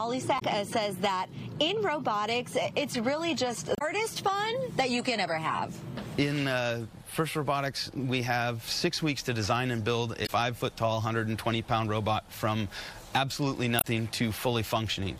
Solisak uh, says that in robotics, it's really just hardest fun that you can ever have. In uh, First Robotics, we have six weeks to design and build five foot tall, 120 pound robot from absolutely nothing to fully functioning.